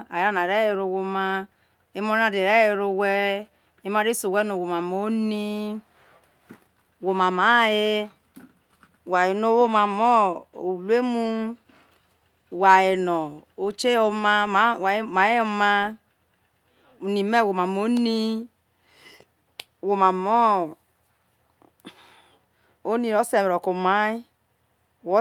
emo ra na re were owhe emo re se owhe no we emamo oni emamo aye we aye no owo oma mo uruemu whe aye no o kie ho mai mai oma oni me whe oma mo oni ose roke omai whe